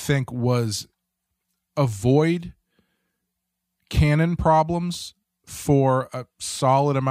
think, was avoid canon problems for a solid amount